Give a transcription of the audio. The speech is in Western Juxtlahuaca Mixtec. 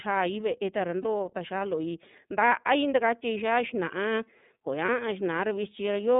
xiaai ve'e tara ntoota xia'a looi, taai takatiai xia'a xinaa koñaa xinaa ra vichi ra xio